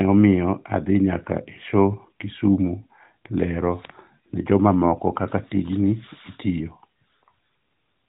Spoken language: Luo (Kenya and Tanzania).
miyo adhi nyaka e show kisume lero ne jomamoko kaka tijni itiyo.